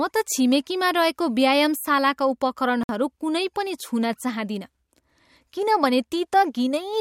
त छिमेकीमा रहेको व्यायामशालाका उपकरणहरू कुनै पनि छुन चाहँदिनँ किनभने ती त घिनैलाग्दो